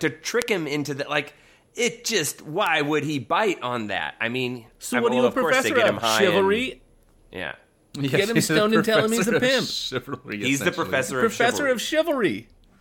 to trick him into that? Like, it just why would he bite on that? I mean, so I what are you a professor get him high chivalry? And, yeah. Yes, get him stoned and tell him he's a pimp. Chivalry, he's the professor of professor chivalry. of chivalry.